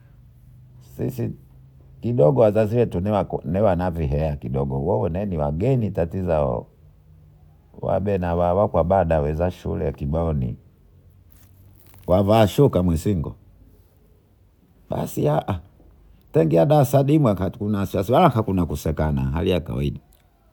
sisi kidogo wazazi wetu niwanakuhea kidogo woho niwageni tatizo wao wabena wawakwabada waweza shule kiboni wavaashuka mshingo basi taingia dasarimo tuna wasiwasi wala kakuna kusekanalakini